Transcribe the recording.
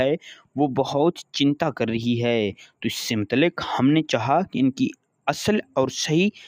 है वो बहुत चिंता कर रही है तो इससे मतलब हमने चाहा कि इनकी असल और सही